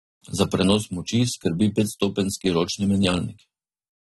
Za prenos moči skrbi petstopenjski ročni menjalnik.